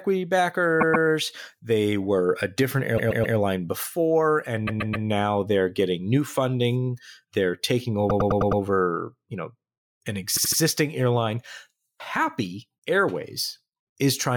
equity backers, they were a different airline before and now they're getting new funding, they're taking over, you know, an existing airline. Happy Airways is trying